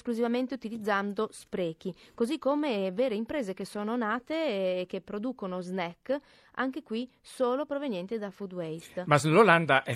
esclusivamente utilizzando sprechi, così come vere imprese che sono nate e che producono snack, anche qui solo provenienti da food waste. Ma l'Olanda è